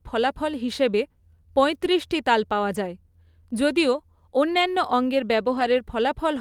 ফলাফল হিসাবে পঁয়ত্রিশটি তাল পাওয়া যায়, যদিও অন্যান্য অঙ্গের ব্যবহারের ফলাফল